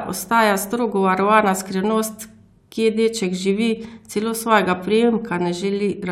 ostaja strogo varovana skrivnost, kje deček živi, celo svojega priimka ne želi